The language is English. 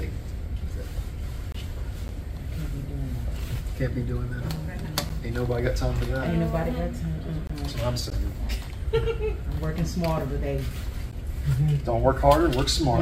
Can't be doing that. Can't be doing that. Ain't nobody got time for that. Ain't nobody got time. Mm-mm. That's what I'm saying. I'm working smarter today. Don't work harder, work smarter.